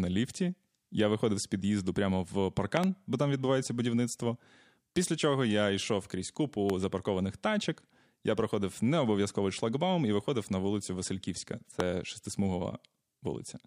на ліфті. Я виходив з під'їзду прямо в паркан, бо там відбувається будівництво. Після чого я йшов крізь купу запаркованих тачок. Я проходив необов'язковий шлагбаум і виходив на вулицю Васильківська, це шестисмугова вулиця.